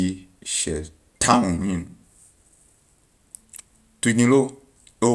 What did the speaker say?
shatawunyi, tungni lo